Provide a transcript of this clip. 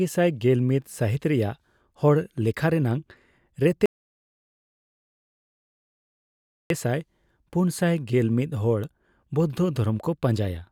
ᱵᱟᱨᱜᱮᱥᱟᱭ ᱜᱮᱞᱢᱤᱛ ᱥᱟᱹᱦᱤᱛ ᱨᱮᱭᱟᱜ ᱦᱚᱲ ᱞᱮᱠᱷᱟ ᱨᱮᱱᱭᱜ ᱨᱮᱛᱮᱫ ᱜᱮᱥᱟᱭ ᱯᱩᱱᱥᱟᱭ ᱜᱮᱞᱢᱤᱛ ᱦᱚᱲ ᱵᱳᱫᱽᱫᱷᱚ ᱫᱷᱚᱨᱚᱢ ᱠᱚ ᱯᱟᱸᱡᱟᱭᱟ ᱾